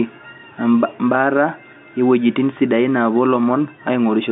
embata oowuejitin sidain napuo lomon aingorisho